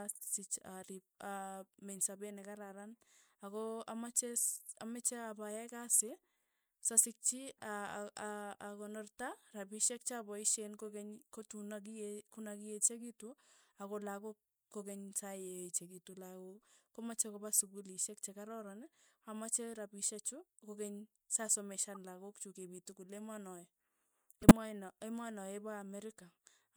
asiich arip aameny sapet nekararan, ako amache ss ameche apaiyai kasi sasikchi a- a- akonorta rapishek chapaisheen kokeny kotuun nakiee konakiechekitu ako lakok kokeny saii chekitu lakok, komache kopa sukulishek che kararan, amache rapishek chu kokeny sasomeshan lakok chu kemiii tukul emonoe, emoeno emonoe ipa amerika,